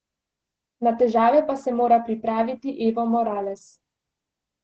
Na težave pa se mora pripraviti Evo Morales.